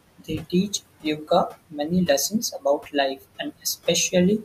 they teach Luca many lessons about life and especially